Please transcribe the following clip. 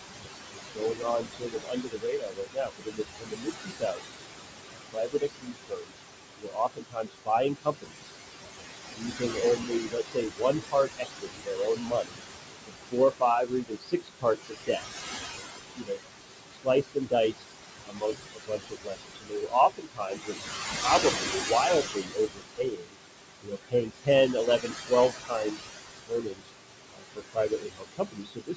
That's that's going on sort of under the radar right now. But in the in the mid 2000s, uh, private equity firms were oftentimes buying companies using only let's say one part equity, their own money, to four, five, or even six parts of debt you know, sliced and diced amongst a bunch of lenders. And they were oftentimes probably wildly overpaying, you know, paying 10, 11, 12 times earnings uh, for privately held companies. So this